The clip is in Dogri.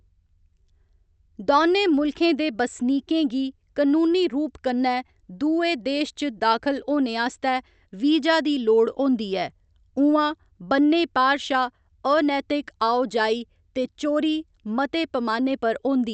दौनें मुल्खें दे बसनीकें गी कनूनी रूप कन्नै दुए देश च दाखल होने आस्तै वीजा दी लोड़ होंदी ऐ, उ'आं, ब'न्नै पार शा अनैतिक आओ जाई ते चोरी मते पमाने पर होंदी